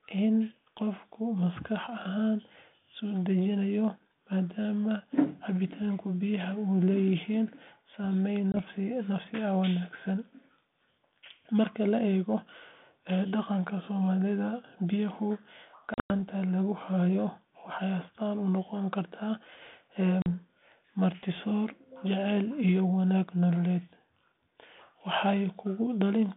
in qofku maskax ahaan isu dejinayo, maadaama cabitaanka biyaha uu leeyahay saameyn nafsi ah oo wanaagsan. Marka la eego dhaqanka Soomaalida, biyaha gacanta lagu hayo waxay astaan u noqon karaan martisoor, jacayl iyo wadaag nololeed. Waxay kugu dhalin